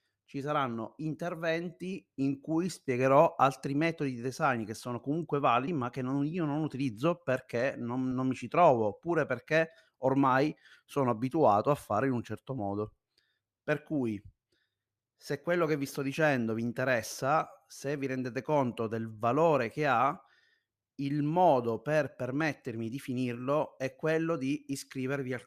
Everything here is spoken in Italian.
ci saranno interventi in cui spiegherò altri metodi di design che sono comunque validi, ma che non, io non utilizzo perché non, non mi ci trovo, oppure perché ormai sono abituato a fare in un certo modo. Per cui, se quello che vi sto dicendo vi interessa, se vi rendete conto del valore che ha, il modo per permettermi di finirlo è quello di iscrivervi al